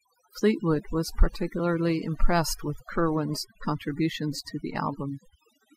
Fleetwood was particularly impressed with Kirwan's contributions to the album.